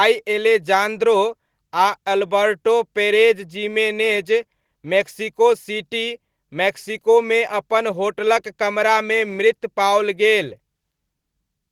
Alejandro आ Alberto Perez Jimenez Mexico City, मैक्सिकोमे अपन होटलक कमरामे मृत पाओल गेल।